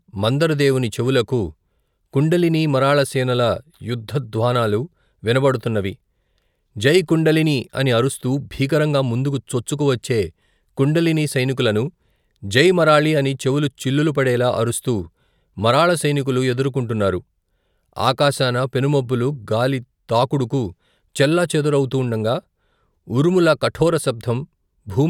మందరదేవుని చెవులకు కుండలినీ మరాళసేనల యుద్ధధ్వానాలు వినబడుతున్నవి జై కుండలినీ అని అరుస్తూ భీకరంగా ముందుకు చొచ్చుకు వచ్చే కుండలినీ సైనికులను జై మరాళీ అని చెవులు చిల్లులు పడేలా అరుస్తూ మరాళ సైనికులు ఎదుర్కొంటున్నారు ఆకాశాన పెనుమబ్బులు గాలి తాకుడుకు, చెల్లా చెదరవుతూండగా ఉరుముల కఠోర శబ్దం